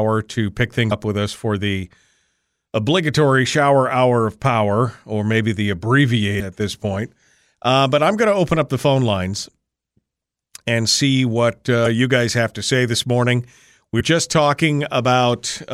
hour to pick things up with us for the obligatory shower hour of power, or maybe the abbreviated at this point. Uh, but I'm going to open up the phone lines and see what uh, you guys have to say this morning. We just talking about,